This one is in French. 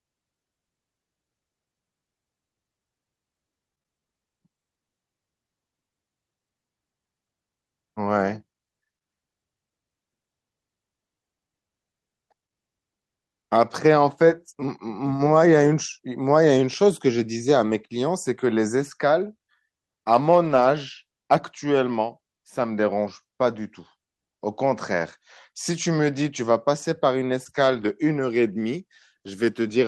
Ouais. Après, en fait, m- m- moi, il y a une, ch- moi, il y a une chose que je disais à mes clients, c'est que les escales, à mon âge, actuellement, ça me dérange pas du tout. Au contraire, si tu me dis, tu vas passer par une escale de une heure et demie, je vais te dire,